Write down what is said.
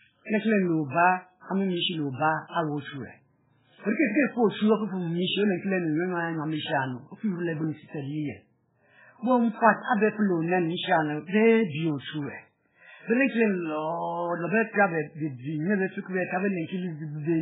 nlenki lenu le oba awu mom eshe le oba awa ochuwue orike fefe oxhuwue ofefe mon eshe olenkilenu nyuam yuam yuam lishey ayanu ofi yuoro le agbenu ste ste le liyel but puat abe beh te li nenu lo lo bepia beyin abe fe kibepia belenki le beh